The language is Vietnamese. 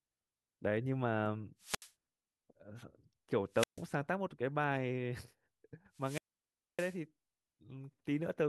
đấy nhưng mà ờ, kiểu tớ sáng tác một cái bài thì ừ, tí nữa tớ